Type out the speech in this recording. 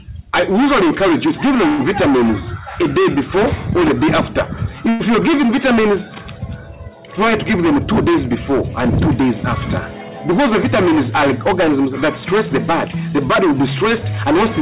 I usually encourage you to give them vitamins a day before or the day after if you're giving vitamins, try to give them two days before and two days after. Because the vitamins are like organisms that stress the bird. The bird will be stressed, and once it